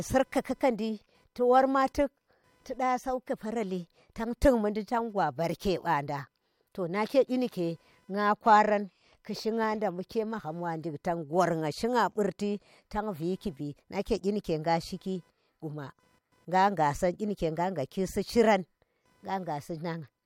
tsarkaka di tu wurma tuk tuda sauka faralli, tang tik mudi tang gwa barke bunda to nake nyi nike nga kwaran ku shi nga nda buke maghan wa diktinga gornga shinga burti tang vi kibi nake gyi nike nga shiki guna nga ghasan nyi nike nga ngasi shiran nga ngasi nang